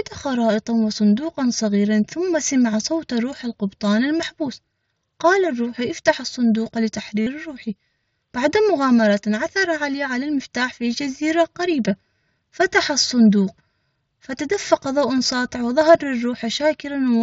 خرائط وصندوقًا صغيرًا، ثم سمع صوت روح القبطان المحبوس قال الروح افتح الصندوق لتحرير الروح بعد مغامرة عثر علي على المفتاح في جزيرة قريبة فتح الصندوق فتدفق ضوء ساطع وظهر الروح.